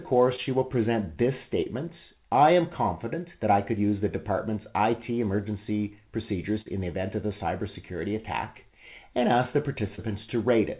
course, she will present this statement. I am confident that I could use the department's IT emergency procedures in the event of a cybersecurity attack and ask the participants to rate it